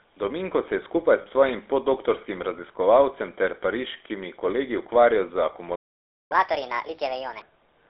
Dominko se je skupaj s svojim podoktorskim raziskovalcem ter pariškimi kolegi ukvarjal z akumulatorji na litijeve ione.